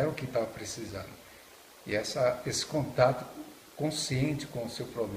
o que estava precisando. E essa, esse contato consciente com o seu problema,